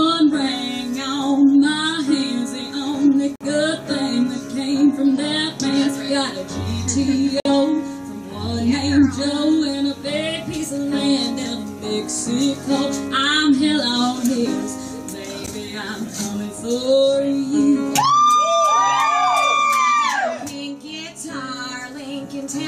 got a GTO from one named Joe and a big piece of land in Mexico. I'm hell on heels, baby, I'm coming for you. Pink guitar, Lincoln Town